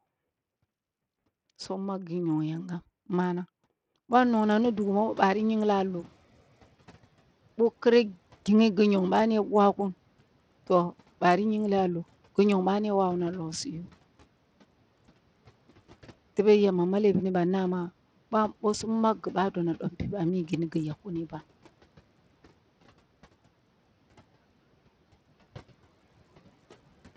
so magh gin yogh manang boh ninghna ni dugu bog bwara nyigli a loh boh kare ginghi gi nyegh bani ya bakun toh bwari nyighle a boh gin yogh ani ya wawuno logssiyo tebeh yamba maleh ba na ma dom boh su magh gi badoh dom pip a migi ni gi yagh kuni ban